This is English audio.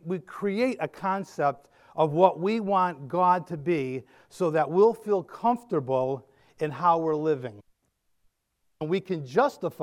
we create a concept of what we want God to be, so that we'll feel comfortable in how we're living, and we can justify